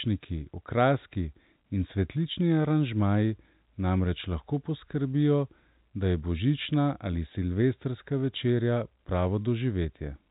okraski in cvetlični aranžmaji namreč lahko poskrbijo, da je božična ali silvestrska večerja pravo doživetje.